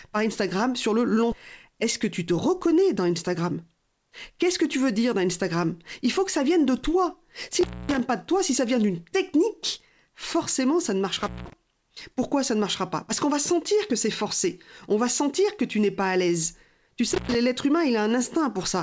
par Instagram sur le long Est-ce que tu te reconnais dans Instagram Qu'est-ce que tu veux dire dans Instagram Il faut que ça vienne de toi. pas de toi, si ça vient d'une technique, forcément ça ne marchera pourquoi ça ne marchera pas Parce qu'on va sentir que c'est forcé, on va sentir que tu n'es pas à l'aise. Tu sais, l'être humain, il a un instinct pour ça.